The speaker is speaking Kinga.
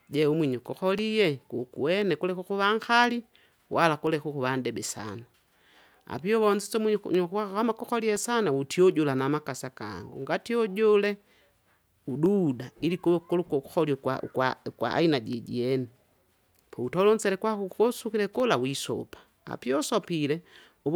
je umwinyo kukoliye, gugwene, gulege huva nkali, wala gulehe huva ndebe sana, apyu wonzitse mwinyo- go- nyogwaho ama wukolye sana wutyujula na magasagani, ungatyujule, wududa ili gu- gulo- gukolye gwa- ugwa- ugwa aina jijene, pewutolu nzele gwaho ugusuhile gula wisopa. Apyu sopile,